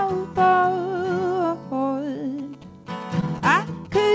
bored.